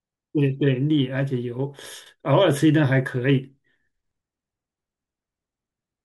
对对，腻而且油，偶尔吃一顿还可以。